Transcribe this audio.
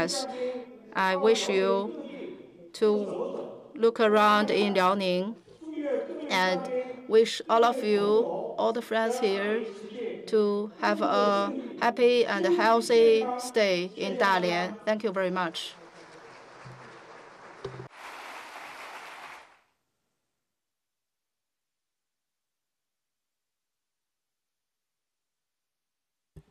I wish you to look around in Liaoning and wish all of you, all the friends here, to have a happy and healthy stay in Dalian. Thank you very much.